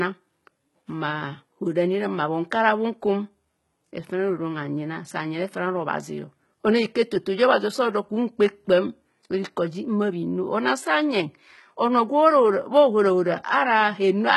onang ma ora nire ma bhinku ara bhinkum, refaane ara orom hanyina, sa nyina refane ara obhazi o. Onang iko eto to ja obhazi okubho oda ukpe kpaam ora iko ji nhumo bhinnu o. Onang sanyeng onoo gwe ora bhahora ora ara henu